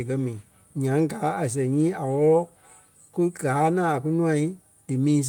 dikɛ mii. Nyaŋ gáa a sɛŋ nyii a wɔ́lɔ ku- gáa ŋaŋ a kunûa dí mii